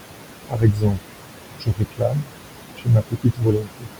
par exemple, je réclame, J’ai ma petite volonté.